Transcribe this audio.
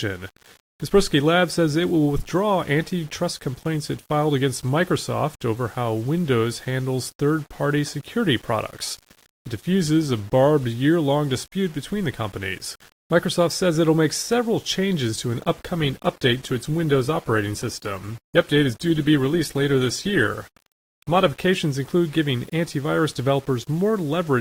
Kaspersky Lab says it will withdraw antitrust complaints it filed against Microsoft over how Windows handles third party security products. It diffuses a barbed year long dispute between the companies. Microsoft says it'll make several changes to an upcoming update to its Windows operating system. The update is due to be released later this year. The modifications include giving antivirus developers more leverage